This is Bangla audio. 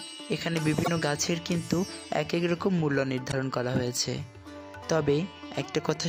এখানে বিভিন্ন গাছের কিন্তু এক এক রকম মূল্য নির্ধারণ করা হয়েছে তবে একটা কথা